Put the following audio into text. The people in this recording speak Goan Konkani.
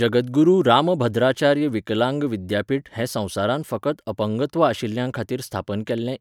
जगद्गुरू रामभद्राचार्य विकलांग विद्यापीठ हें संवसारांत फकत अपंगत्व आशिल्ल्यां खातीर स्थापन जाल्लें